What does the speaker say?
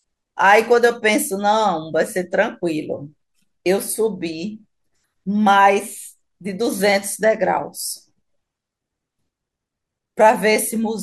Aí quando eu penso, não, vai ser tranquilo. Eu subi mais de 200 degraus para ver esse